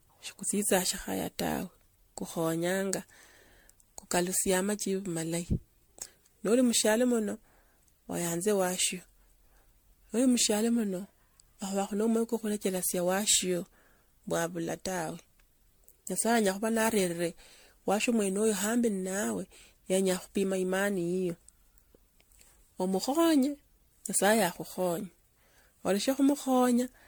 sukutsitsaa eshikhaya tawe, kukhonyanga, kukalusiaa amajibu amalahi, noli mushiala mono oyanza washio .Noli mushiala munoo, bakhu ba kho lo omwoyo wo kulechelesha wasio bwabula tawe. Nysasaye nyakoba narrere, wasio mwenoyo khambe nnawe, yenyaa khupima imani yiyo omukhonye, nyasaye akhukhonya, olashe khumukhonya